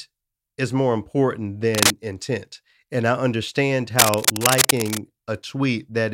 is more important than intent. And I understand how liking a tweet that